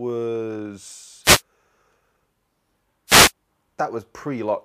was that was pre-lockdown.